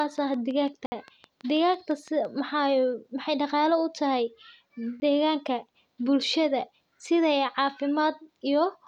qaas ah digagtah, digagta maxay daqalata utahay deqanka, bulshad sidhay cafimaat iyo